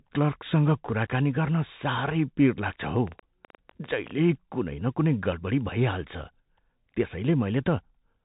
क्लर्कसँग कुराकानी गर्न साह्रै पिर लाग्छ हौ। जहिल्यै कुनै न कुनै गडबडी भइहाल्छ। त्यसैले मैले त